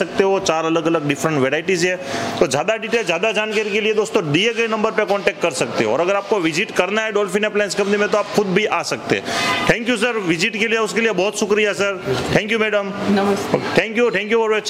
सकते हो चार अलग अलग डिफरेंट वेराइटीज है तो ज़्यादा डिटेल ज़्यादा जानकारी के लिए दोस्तों दिए गए नंबर पर कॉन्टेक्ट कर सकते हो और अगर आपको विजिट करना है डोल्फिन अप्लायंस कंपनी में तो आप खुद भी आ सकते हैं थैंक यू सर विजिट के लिए उसके लिए बहुत शुक्रिया sir thank you madam thank you thank you for watching